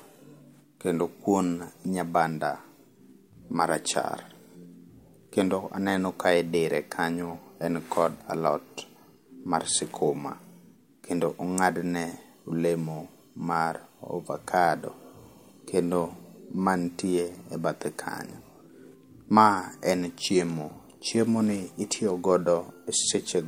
kendo kuon mar nyabanda marachar kendo aneno ka e dire kanyo en kod alot mar sikuma kendo ong'adne olemo mar ovakado, kendo mantie e bathe kanyo. Ma en chiemo. Chiemoni itiyogodo e sechego